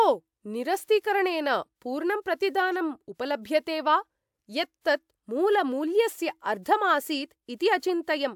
निरस्तीकरणेन पूर्णं प्रतिदानं उपलभ्यते वा। यत् तत् मूलमूल्यस्य अर्धम् आसीत् इति अचिन्तयम्।